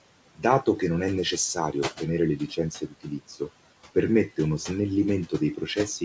Dato cheche non è necessario ottenere le licenze d'utilizzo, permette uno snellimento dei processi